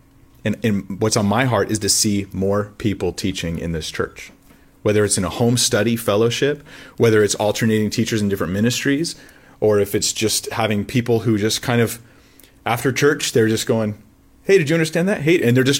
And, and what's on my heart is to see more people teaching in this church, whether it's in a home study fellowship, whether it's alternating teachers in different ministries, or if it's just having people who just kind of after church they're just going, hey did you understand that hey and they're just